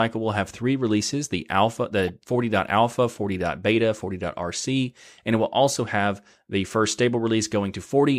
cycle will have three releases, the alpha, the 40.alpha, 40.beta, 40.rc, and it will also have the first stable release going to 40